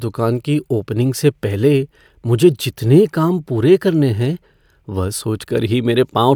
दुकान की ओपनिंग से पहले मुझे जितने काम पूरे करने हैं, वह सोच कर ही मेरे पांव